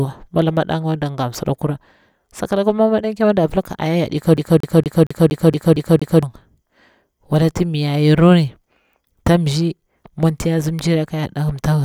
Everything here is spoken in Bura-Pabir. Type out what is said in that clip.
aziwa, wala maɗanga mi dak gatti msira kura, laka madanker ma da pilla oya yoɗi ka durun, wala ti miya gru wani, ta mzi mwanti yaru ka yar ɗahimta